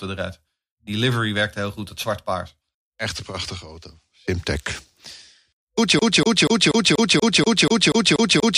eruit. Die livery werkt heel goed, het zwart paars. Echt een prachtige auto. Simtek. Goed